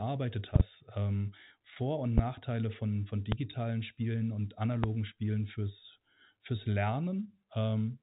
gearbeitet hast, ähm, Vor- und Nachteile von, von digitalen Spielen und analogen Spielen fürs, fürs Lernen, ähm,